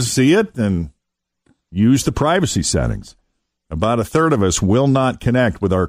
see it, then use the privacy settings. About a third of us will not connect with our